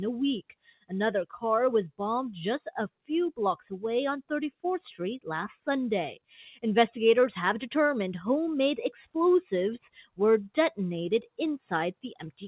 a week. Another car was bombed just a few blocks away on 34th Street last Sunday. Investigators have determined homemade explosives were detonated inside the empty